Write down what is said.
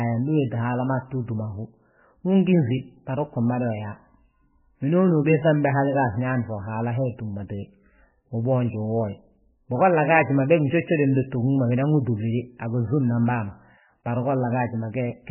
yaa ndi wéeti Haala ma túu túm a hú. Un gíŧi bari uu tti madawi yaa, winooni ubiiŧa be hal ga a fnñaani fo Haala he túmmati wi. Uboonje, uwooye, bigolla gaaj bége njójode bdudugim bi ma, binan wi túmli de a ginsúmnan bàa ma. Bari golla gaaji ma ge ge